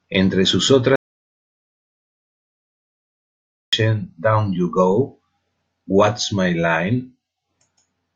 Entre sus otras incluyen "Down You Go", "What's My Line?